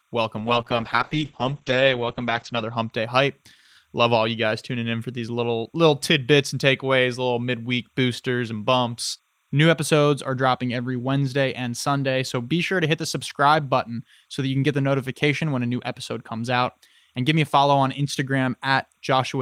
Welcome, welcome. Happy hump day. Welcome back to another hump day hype. Love all you guys tuning in for these little little tidbits and takeaways, little midweek boosters and bumps. New episodes are dropping every Wednesday and Sunday, so be sure to hit the subscribe button so that you can get the notification when a new episode comes out. And give me a follow on Instagram at Joshua